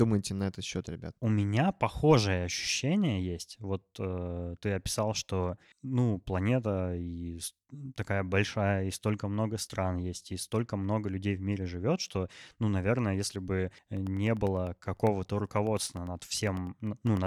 думаете на этот счет, ребят? У меня похожее ощущение есть. Вот э, ты описал, что, ну, планета и такая большая, и столько много стран есть, и столько много людей в мире живет, что, ну, наверное, если бы не было какого-то руководства над всем, ну, над